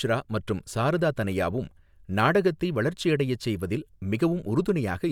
மிஷ்ரா மற்றும் சாரதா தனயாவும் நாடகத்தை வளர்ச்சியடைச் செய்வதில் மிகவும் உறுதுணையாக